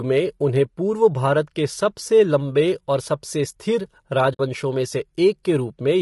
में, उन्हें पूर्व भारत के सबसे लंबे और सबसे स्थिर राजवंशों में से एक के रूप में